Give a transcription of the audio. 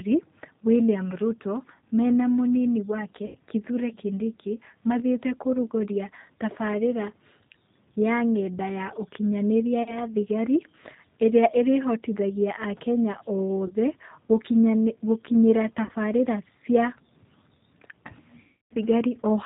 William Ruto, mena mũnini wake, Kithure kindiki mathiĩte kũrugũria taabarĩra ya ng'enda ya ũkinyanĩria thigari, ĩrĩa ĩrĩhotithagia Akenya othe, gũkinyĩra tabarĩra cia, thigari o